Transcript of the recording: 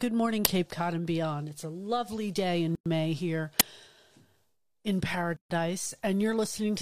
good morning, Cape Cod and beyond. It's a lovely day in May here in paradise, and you're listening to